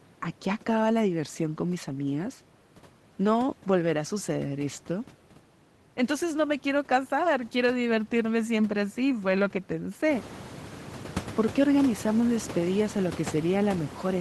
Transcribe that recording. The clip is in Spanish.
aquí acaba la diversión con mis amigas, no volverá a suceder esto. Entonces no me quiero casar, quiero divertirme siempre así, fue lo que pensé. ¿Por qué organizamos despedidas a lo que sería la mejor